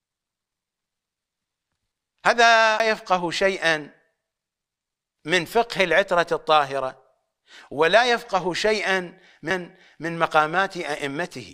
هذا يفقه شيئا من فقه العترة الطاهرة ولا يفقه شيئا من مقامات أئمته